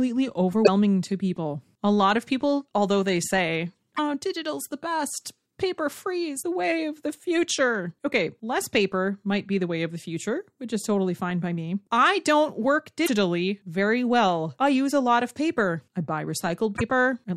overwhelming to people. A lot of people, although they say, oh, digital's the best, Paper free's the way of the future. Okay, less paper might be the way of the future, which is totally fine by me. I don't work digitally very well. I use a lot of paper. I buy recycled paper, at